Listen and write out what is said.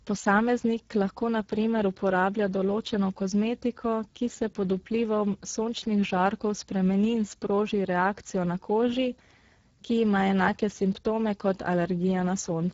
Posameznik lahko na primer uporablja določeno kozmetiko, ki se pod vplivom sončnih žarkov spremeni in sproži reakcijo na koži, ki ima enake simptome kot alergija na sonce.